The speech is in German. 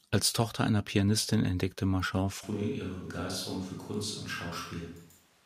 Als Tochter einer Pianistin entdeckte Marchand früh ihre Begeisterung für Kunst und Schauspiel.